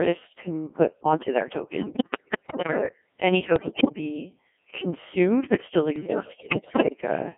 artist can put onto their token, where any token can be consumed but still exist. It's like uh,